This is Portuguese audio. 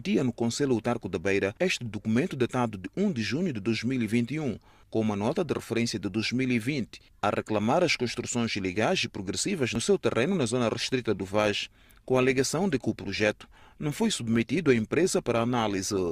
remetia no Conselho Autarco da Beira este documento datado de 1 de junho de 2021, com uma nota de referência de 2020, a reclamar as construções ilegais e progressivas no seu terreno na zona restrita do Vaz, com a alegação de que o projeto não foi submetido à empresa para análise.